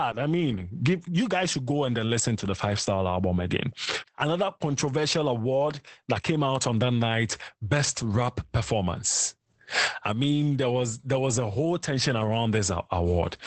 bad. I mean, give, you guys should go and then listen to the five star album again. Another controversial award that came out on that night Best Rap Performance. I mean, there was there was a whole tension around this award,